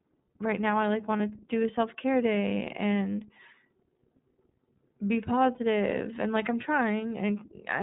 right now I like want to do a self care day and be positive and like I'm trying and I'm